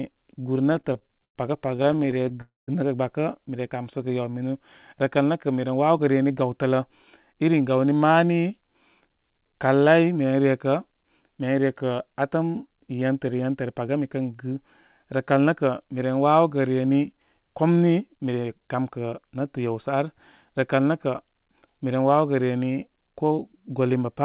gubarr ne'tə pagu paga mire gipls nəgə gbakə. Mire kam səgə gaw minu rə kal nə kə mi ren wawogə rem gawtə lə iri gaw ni mani ka mi ren rekə'. Mi ren rekə' atəm yentə rə- yen tərə, paga mik ən gɨ. Rə kal nə' kə', i ren wawogə reni komni mi re kamkə' ne'tə yewsə ar. Rəkal nə' kə', mi ren wawogə reni ko golimba